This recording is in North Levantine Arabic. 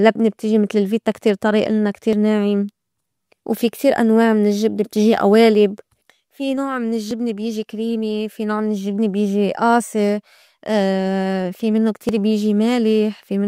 لبنة بتيجي متل الفيتّا كتير طري إلنا كتير ناعِم، وفي كتير أنواع من الجبنة بتجي أوالب، في نوع من الجبنة بيجي كريمي، في نوع من الجبنة بيجي آسي، في منّو كتير بيجي مالح، في